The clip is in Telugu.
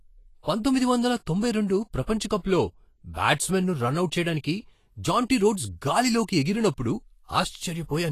పంతొమ్మిది వందల తొంభై రెండు ప్రపంచ కప్లో బ్యాట్స్మాన్ను రనౌట్ చేయడానికి జాంటీ రోడ్స్ గాలిలోకి ఎగిరినప్పుడు ఆశ్చర్యపోయాను.